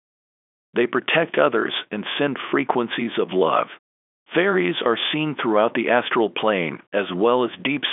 They protect others and send frequencies of love. Fairies are seen throughout the astral plane as well as deep